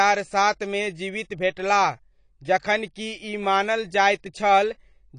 सातमे जीवित भेटलाह जखन कि ई मानल जाइत छल